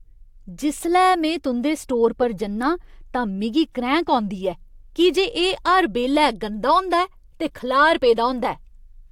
जिसलै में तुं'दे स्टोर पर जन्नां तां मिगी क्रैंह्क औंदी ऐ की जे एह् हर बेल्लै गंदा होंदा ऐ ते खलार पेदा होंदा ऐ।